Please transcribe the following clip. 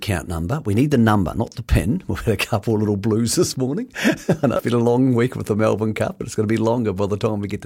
account number. We need the number, not the pin. We've had a couple of little blues this morning. I know been a long week with the Melbourne Cup, but it's going to be longer by the time we get to